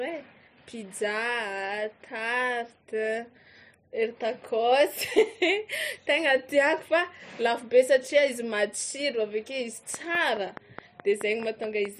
ai: pizza, tarte, ery tacos, tegna tiàko fa lafo be satria izy matsiro avy ake izy tsara de zaigny mahatonga